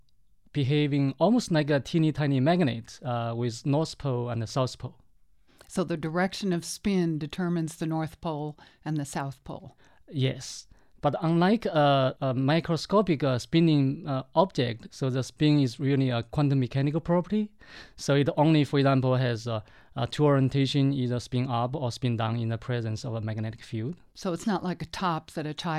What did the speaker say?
behaving almost like a teeny tiny magnet uh, with north pole and the south pole. So the direction of spin determines the north pole and the south pole. Yes. But unlike a, uh, a microscopic uh, spinning uh, object, so the spin is really a quantum mechanical property. So it only, for example, has uh, two orientation, either spin up or spin down in the presence of a magnetic field. So it's not like a top that a child